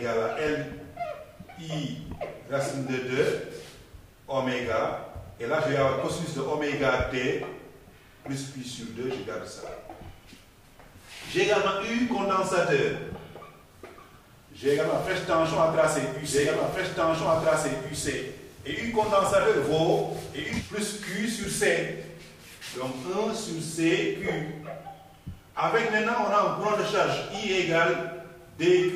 égal à L i racine de 2 oméga. Et là, je vais avoir cosinus de oméga t plus pi sur 2, je garde ça. J'ai également U condensateur. J'ai également fraîche tension à tracer UC. Et U condensateur vaut plus Q sur C. Donc 1 sur C Q. Avec maintenant, on a un courant de charge I égale dq